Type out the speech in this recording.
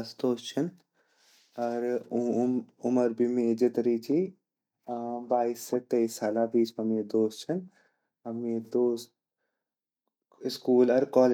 दोस्त छिन अर ऊंगी उम्र भी मेरी जतरी ची बाइस सी तीन साला भीच मा मेरा दोस्त छिन अर मेरा दोस्त स्कूल अर